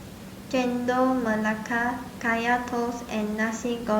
Chendol Melaka Kaya Toast and Nasi